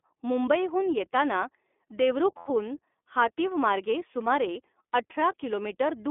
मुंबईहून येताना देवरूखहून हातीव मार्गे सुमारे अठरा किमी दूर